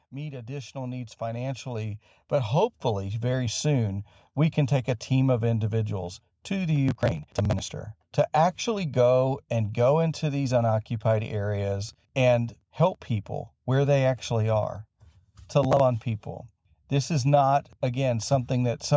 meet additional needs financially, but hopefully very soon we can take a team of individuals to the Ukraine to minister, to actually go and go into these unoccupied areas and help people where they actually are, to love on people. This is not, again, something that